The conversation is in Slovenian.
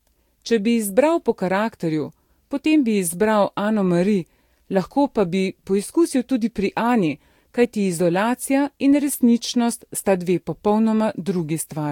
Če bi izbiral po karakterju, potem bi izbral Ano Mari, lahko pa bi poizkusil tudi pri Ani, kajti izolacija in resničnost sta dve popolnoma drugi stvari.